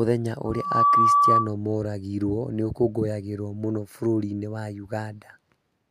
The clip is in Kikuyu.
Mũthenya ũrĩa akiristiano moragirwo nĩũkũngũyagĩrwo mũno bũrũri-inĩ wa ũganda